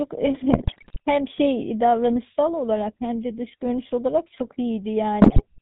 hem şey davranışsal olarak hem de dış görünüş olarak çok iyiydi yani